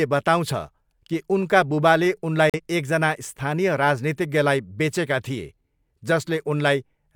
बताउँछ कि उनका बुबाले उनलाई एकजना स्थानीय राजनीतिज्ञलाई बेचेका थिए, जसले उनलाई